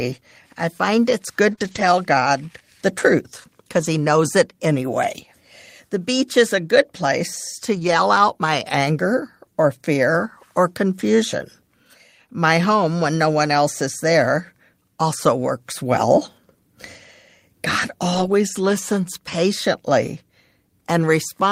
I find it's good to tell God the truth because he knows it anyway. The beach is a good place to yell out my anger or fear or confusion. My home, when no one else is there, also works well. God always listens patiently and responds